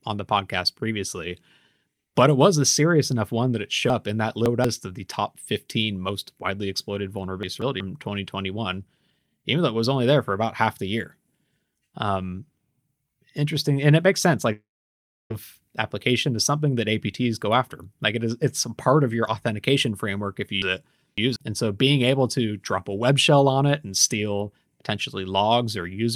on the podcast previously, but it was a serious enough one that it showed up in that list of the top 15 most widely exploited vulnerabilities from 2021, even though it was only there for about half the year. Um, interesting, and it makes sense. Like of application is something that APTs go after. Like it is, it's a part of your authentication framework if you use it. And so, being able to drop a web shell on it and steal potentially logs or user